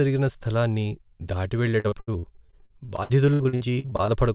జరిగిన స్థలాన్ని దాటి వెళ్ళేటప్పుడు బాధితుల గురించి బాధపడకుండా